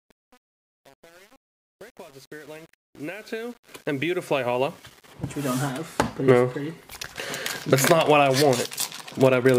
Tranquill, Altaria, Rayquaza Spirit Link, Natu, and Beautifly Hollow. Which we don't have, but no. pretty. That's not what I want. What I really,